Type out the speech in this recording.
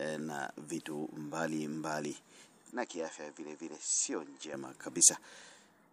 eh, na vitu mbalimbali mbali. Na kiafya vile vile sio njema kabisa.